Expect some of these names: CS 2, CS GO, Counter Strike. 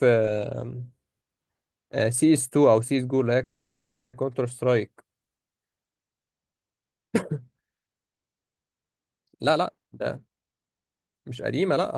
آه، آه، سي اس 2 او سي اس جو اللي هي كونتر سترايك لا لا ده مش قديمه لا